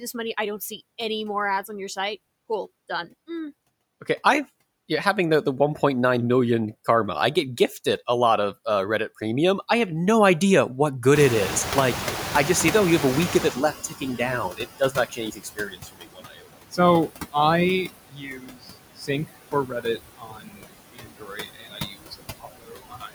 this money. I don't see any more ads on your site. Cool, done. Mm. Okay, I've yeah, having the, the 1.9 million karma, I get gifted a lot of uh, Reddit Premium. I have no idea what good it is. Like, I just see though you have a week of it left ticking down. It does not change the experience for me one iota. So I use Sync for Reddit on Android, and I use Apollo on